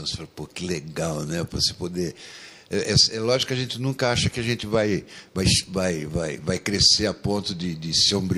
Você falou, pô, que legal, né? Para você poder é, é, é, lógico que a gente nunca acha que a gente vai, vai, vai, vai, vai crescer a ponto de, de se